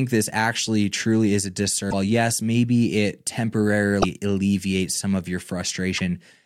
this actually truly is a disservice, while yes, maybe it temporarily alleviates some of your frustration,